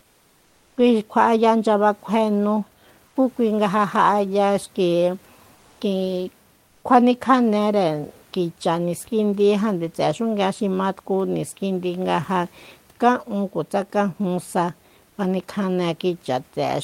kui kjuaya nchaba kjue nú kú kui nga ja'aya xki- xki kjuanikjanere kicha niskindijande tse'exu xi ma tku niskindi nga ja ka'un utsa kajun sa kjua nikjane kicha tse'e